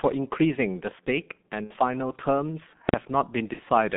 for increasing the stake and final terms have not been decided